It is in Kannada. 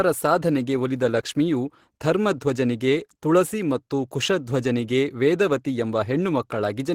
ಸಾಧನೆಗೆ ಒಲಿದ ಲಕ್ಷ್ಮಿಯು ಧರ್ಮಧ್ವಜನಿಗೆ ತುಳಸಿ ಮತ್ತು ಕುಶಧ್ವಜನಿಗೆ ವೇದವತಿ ಎಂಬ ಹೆಣ್ಣುಮಕ್ಕಳಾಗಿ